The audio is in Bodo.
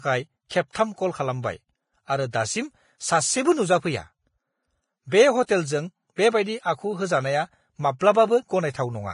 थाखाय खेबथाम कल खालामबाय, आरो दासिम सासेबो नुजाफैया। बे ह'टेलजों बेबायदि आखु होजानाया माब्लाबाबो गनायथाव नङा!